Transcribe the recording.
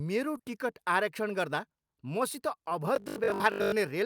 मेरो टिकट आरक्षण गर्दा मसित अभद्र व्यवहार गर्ने